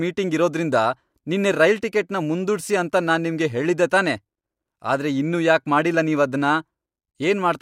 Meeting ಇರೋದ್ರಿಂದ ನಿನ್ನೆ rail ಟಿಕೆಟ್ನ ಮುಂದೂಡ್ಸಿ ಅಂತ ನಾನ್ ನಿಮ್ಗೆ ಹೇಳಿದ್ದೆ ತಾನೇ! ಆದ್ರೆ ಇನ್ನೂ ಯಾಕ್ ಮಾಡಿಲ್ಲ ನೀವದ್ನ, ಏನ್ ಮಾಡ್ತಾ